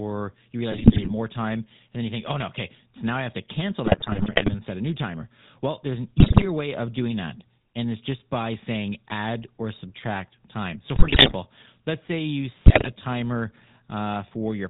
or you realize you needed more time, and then you think, oh no, okay, so now I have to cancel that timer and then set a new timer. Well, there's an easier way of doing that and it's just by saying add or subtract time. So, for example, let's say you set a timer uh, for your